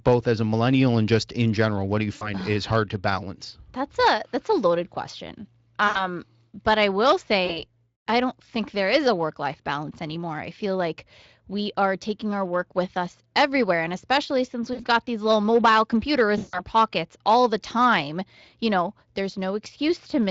both as a millennial and just in general what do you is hard to balance that's a that's a loaded question um, but i will say I don't think there is a work life balance anymore. I feel like we are taking our work with us everywhere. And especially since we've got these little mobile computers pockets all the time, you know, there's no excuse to miss